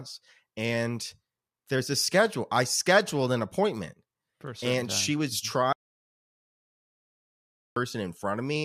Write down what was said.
And there's a schedule. I scheduled an appointment. And time. she was mm-hmm. trying person in front of me